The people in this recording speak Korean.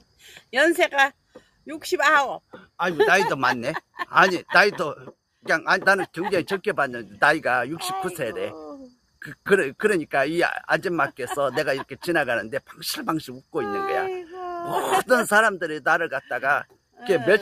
연세가 69. 아이고 나이도 많네. 아니 나이도 그냥 아니, 나는 굉장히 적게 봤는 나이가 69세래. 그, 그 그러니까 이 아, 아줌마께서 내가 이렇게 지나가는데 방실방실 웃고 있는 거야. 아이고. 모든 사람들이 나를 갖다가 이렇게 어.